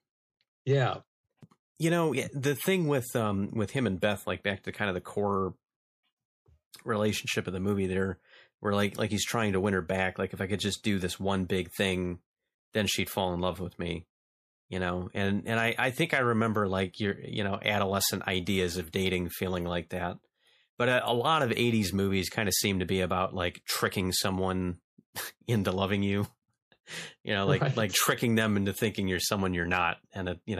Yeah, you know the thing with um with him and Beth, like back to kind of the core relationship of the movie there where like like he's trying to win her back like if i could just do this one big thing then she'd fall in love with me you know and and i i think i remember like your you know adolescent ideas of dating feeling like that but a, uh, a lot of 80s movies kind of seem to be about like tricking someone into loving you you know like right. like tricking them into thinking you're someone you're not and you